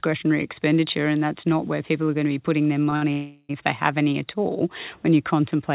discretionary expenditure, and that's not where people are going to be putting their money if they have any at all. When you contemplate